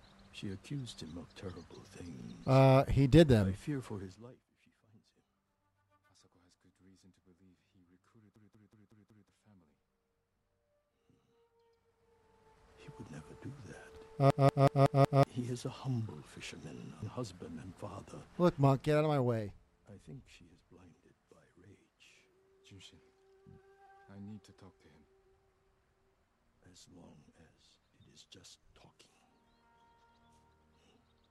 She accused him of terrible things. Uh, he did them. I fear for his life if she finds him. Masako has good reason to believe he recruited family. Hmm. He would never do that. He is a humble fisherman, husband and father. Look, Monk, get out of my way. I think she is blinded by rage. Junshin, I need to talk to him. As long as it is just talking.